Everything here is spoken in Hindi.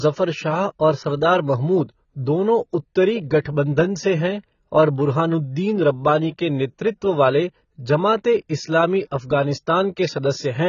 ज़फ़र शाह और सरदार महमूद दोनों उत्तरी गठबंधन से हैं और बुरहानुद्दीन रब्बानी के नेतृत्व वाले जमात ए इस्लामी अफ़गानिस्तान के सदस्य हैं